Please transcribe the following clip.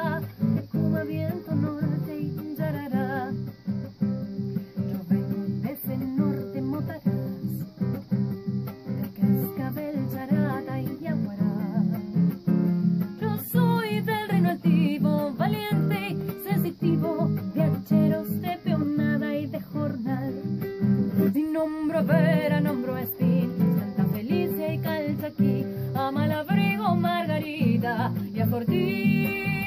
nombro Vera, nombro Espín, Santa Felicia y Calchaquí, a abrigo Margarita y a ti